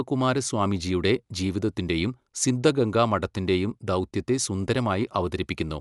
ശിവകുമാരസ്വാമിജിയുടെ ജീവിതത്തിന്റെയും സിദ്ധഗംഗാ മഠത്തിന്റെയും ദൗത്യത്തെ സുന്ദരമായി അവതരിപ്പിക്കുന്നു.